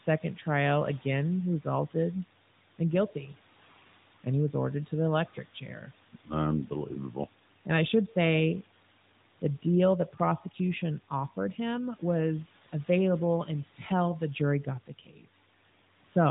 second trial again resulted in guilty and he was ordered to the electric chair. Unbelievable. And I should say, the deal the prosecution offered him was available until the jury got the case. So